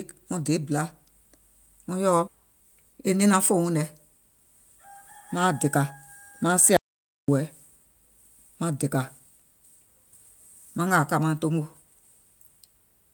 deè bila wɔŋ yèɔ e ninaŋ fè wuŋ lɛ, maaŋ dèkȧ, maaŋ hàà gòòɛ maŋ dèkȧ maŋ ngȧȧ ka maŋ tomo.